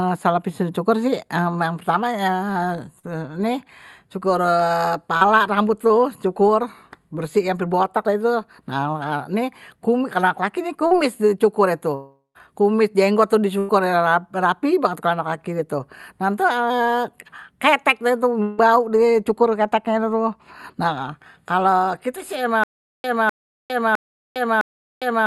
masalah piso cukur sih ame yang pertama cukur kepala rambut tuh cukur, bersihin ampe botak tuh kalo anak laki kumis dicukurnye tuh, kumis jenggot tuh dicukur rapi banget kalo anak laki tuh, nah tuh ketek deh tuh bau tuh, nah kalo kite waktu sering